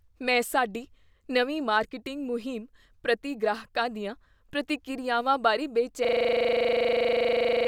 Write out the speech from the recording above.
ਮੈਂ ਸਾਡੀ ਨਵੀਂ ਮਾਰਕੀਟਿੰਗ ਮੁਹਿੰਮ ਪ੍ਰਤੀ ਗ੍ਰਾਹਕਾਂ ਦੀਆਂ ਪ੍ਰਤੀਕ੍ਰਿਆਵਾਂ ਬਾਰੇ ਬੇਚੈਨ